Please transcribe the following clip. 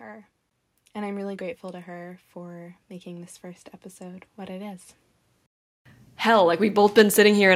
her. And I'm really grateful to her for making this first episode what it is hell, like we've both been sitting here in